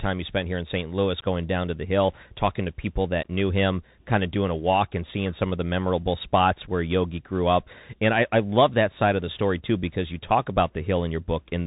time you spent here in St. Louis, going down to the hill, talking to people that knew him, kind of doing a walk and seeing some of the memorable spots where Yogi grew up. And I, I love that side of the story too, because you talk about the hill in your book and